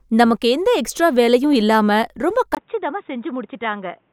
நமக்கு எந்த எக்ஸ்ட்ரா வேலையும் இல்லாம ரொம்பக் கச்சிதமா செஞ்சு முடிச்சுட்டாங்க.